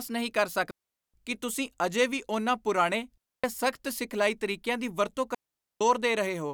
ਨਹੀਂ ਕਰ ਸਕਦਾ ਕਿ ਤੁਸੀਂ ਅਜੇ ਵੀ ਉਨ੍ਹਾਂ ਪੁਰਾਣੇ ਸਖ਼ਤ ਸਿਖਲਾਈ ਤਰੀਕਿਆਂ ਦੀ ਵਰਤੋਂ ਜ਼ੋਰ ਦੇ ਰਹੇ ਹੋ!